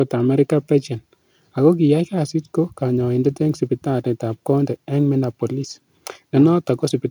America Pageant , ako kiai kasit ko kanyoindet ing siptalit ap county ing Minneapolis, ne notok ko